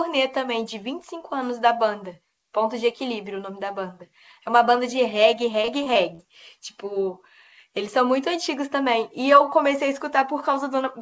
turnê também de 25 anos da banda. Ponto de Equilíbrio, o nome da banda. É uma banda de reggae, reggae, reggae. Tipo, eles são muito antigos também. E eu comecei a escutar por causa do, na- do